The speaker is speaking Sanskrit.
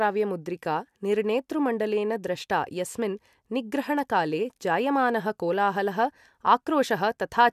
दृक्श्राव्यमुद्रिका निर्णेतृमण्डलेन दृष्टा यस्मिन् निग्रहणकाले जायमानः कोलाहलः, आक्रोशः तथा